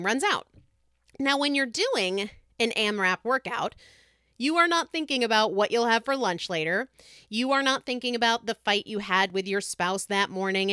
runs out. Now, when you're doing an AMRAP workout, you are not thinking about what you'll have for lunch later. You are not thinking about the fight you had with your spouse that morning,